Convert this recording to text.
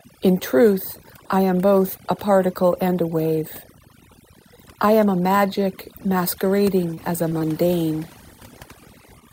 in truth, I am both a particle and a wave. I am a magic masquerading as a mundane.